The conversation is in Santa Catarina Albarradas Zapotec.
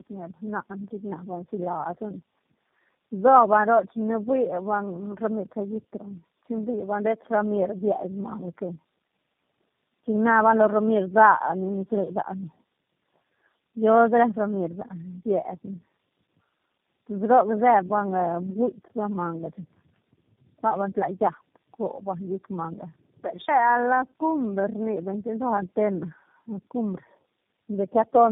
ne banga na ne chic na banga silasa soob ba roc chine fui ban ramir calliit roc chin fui banga dets ramir sied manga que chic na banga lo ramir da ne nesre da ne llo sa re ramir da siet ne pus roc se banga guitk banga manga sec cua banga tla llaäc bco banga llic manga bël shi la cumbre rni beñ sen sob antena la cumbre de quiatoni